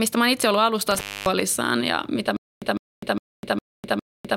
mistä mä itse ollut alusta huolissaan ja mitä, aliarvioitu